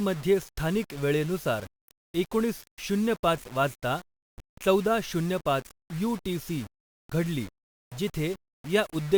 दादरमध्ये स्थानिक वेळेनुसार एकोणीस शून्य पाच वाजता चौदा शून्य पाच यु.टी.सी. घडली, जिथे या